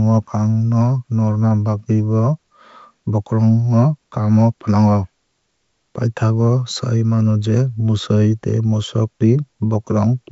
wafang no norna bagwui bo bokorong no kaam o fwnango. Paithago sai mano je mwsui tei mosok ni bokorong